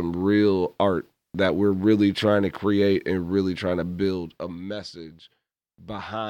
some real art that we're really trying to create and really trying to build a message behind